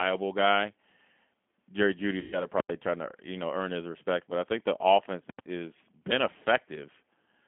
reliable guy. Jerry Jeudy's probably trying to you know earn his respect, but I think the offense is been effective,